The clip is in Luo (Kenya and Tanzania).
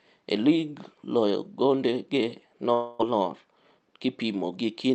e lig ufungaji wake haukushukloyo gonde ge noko lor kipimo gi kinde